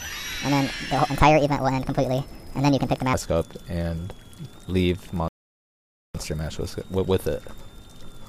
And then the whole entire event will end completely, and then you can pick the mask up and leave Monster Mash with, with it